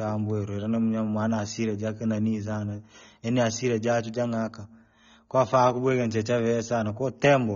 wosambulia na mnyama maana asila jake nanii sana. Nini asira jachwe jangiaka, kwafaa kubwia njechavia sana koo tembo.